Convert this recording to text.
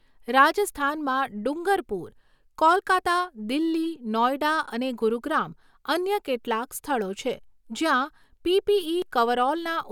રાજસ્થાનમાં ડુંગરપુર, કોલકાતા, દિલ્હી, નોઇડા અને ગુરુગ્રામ અન્ય કેટલાક સ્થળો છે જ્યાં પીપીઈ કવરઓલના